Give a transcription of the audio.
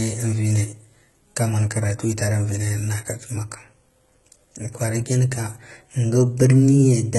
an nine ka man karatu itar vine naka da makka an kwara kiyauka nga birniya